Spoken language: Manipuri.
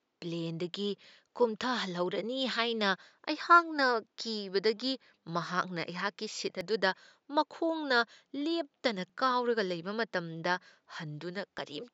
ꯄ꯭ꯂꯦꯟꯗꯒꯤ ꯀꯨꯝꯊꯍꯜꯍꯧꯔꯅꯤ ꯍꯥꯏꯅ ꯑꯩꯍꯥꯛꯅ ꯀꯤꯕꯗꯒꯤ ꯃꯍꯥꯛꯅ ꯑꯩꯍꯥꯛꯀꯤ ꯁꯤꯠ ꯑꯗꯨꯗ ꯃꯈꯣꯡꯅ ꯂꯦꯞꯇꯅ ꯀꯥꯎꯔꯒ ꯂꯩꯕ ꯃꯇꯝꯗ ꯍꯟꯗꯨꯅ ꯀꯔꯤꯝꯇ